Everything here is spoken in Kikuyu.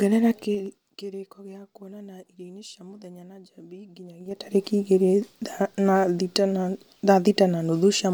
ongerera kĩrĩko gĩa kwonana irio-inĩ cia mũthenya na njambi nginyagia tarĩki igĩrĩ thaa thita na nuthu cia